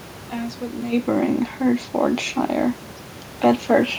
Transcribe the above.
As with neighbouring Hertfordshire, Bedfordshire